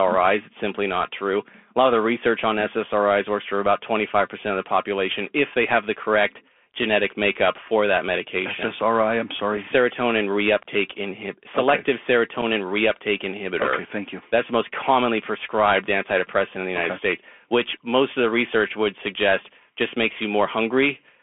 It's simply not true. A lot of the research on SSRIs works for about 25% of the population if they have the correct genetic makeup for that medication. SSRI, I'm sorry. Serotonin reuptake inhibitor. Selective okay. serotonin reuptake inhibitor. Okay, thank you. That's the most commonly prescribed antidepressant in the United okay. States, which most of the research would suggest just makes you more hungry